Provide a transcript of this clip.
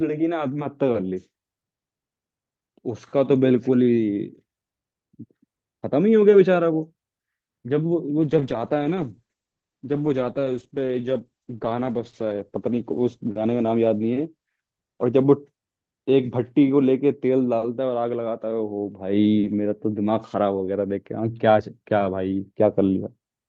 लड़की ने आत्महत्या कर ली उसका तो बिल्कुल ही खत्म ही हो गया बेचारा वो जब वो, वो जब जाता है ना जब वो जाता है उस पे जब गाना बजता है पता नहीं को- उस गाने का नाम याद नहीं है और जब वो एक भट्टी को लेके तेल डालता है और आग लगाता है ओ भाई मेरा तो दिमाग खराब हो गया था देख के हाँ क्या क्या भाई क्या कर लिया